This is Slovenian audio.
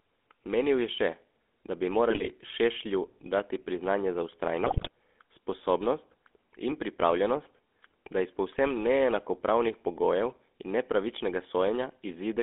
Menil je še, da bi morali Šešlju dati priznanje za vztrajnost, sposobnost in pripravljenost, da iz povsem neenakopravnih pogojev in nepravičnega sojenja izide